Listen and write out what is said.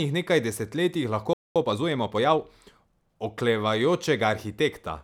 nekaj desetletjih lahko opazujemo pojav oklevajočega arhitekta.